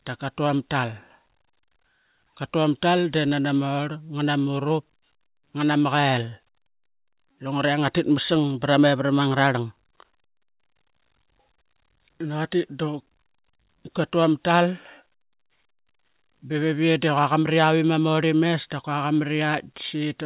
dap katu ama tal, katu ama tal denami ama orl ngan ama qel lungre ngatit masang. Vra mevatam angarang nani qatit daqa tu ama tal beviyie dequa qamaram orlim mes. Dap qua qamariat